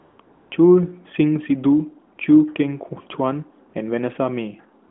Choor Singh Sidhu Chew Kheng Chuan and Vanessa Mae